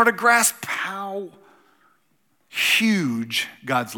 to grasp how huge God's